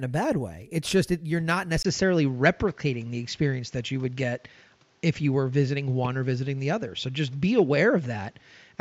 a bad way. It's just that you're not necessarily replicating the experience that you would get if you were visiting one or visiting the other. So just be aware of that